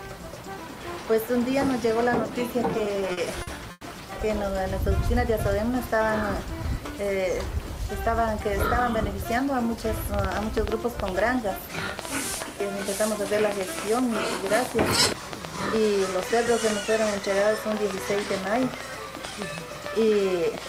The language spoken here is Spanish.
Pues un día nos llegó la noticia que, que en las oficinas de Azodem estaban, eh, estaban, que estaban beneficiando a, a muchos grupos con granjas. empezamos a hacer la gestión y gracias. Y los cerdos que nos fueron entregados son 16 de mayo y